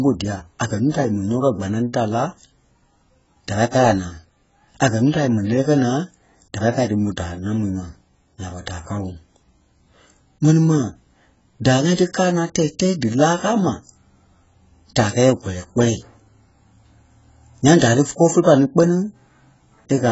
ɓó dia a kɛ̀ nuu da e mɛni nyɔmɔɔ kɛ̀ kpanaŋ ti ta la da pai pâi la naa, a kɛ̀ nuu da é mɛni lɛlɛɛ kɛ̀ naa da pai pâi di mò daai namu mai, nya ɓa daai kaloŋ. Mɛni ma, daai ŋai ti káa naa tɛi-tɛ́i dí láa kaa ma daai kɛɛ yɛɛ kɔlɛ-kɔ́lɛ. Nyaŋ daai ti kɔɔ fe pilani kpɛ́ni e kɛ̀